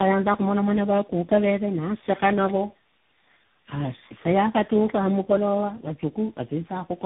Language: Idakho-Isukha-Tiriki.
ayanza khumuloma navaga veve nasekha naro, has isaa yakhukha amugolova, vazizaa kugona,